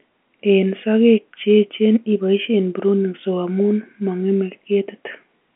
Eng sokek che echeen iboisie pruning saw amu mong'emei ketit